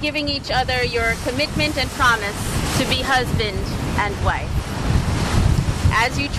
giving each other your commitment and promise to be husband and wife. As you